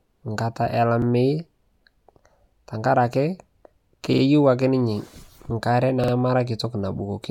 nkaata e laimei tang'araki keiyeu ake ninye nkaare namaara kitook nabukokini